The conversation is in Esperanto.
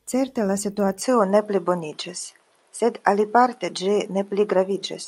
Certe la situacio ne pliboniĝis; sed aliparte ĝi ne pligraviĝis.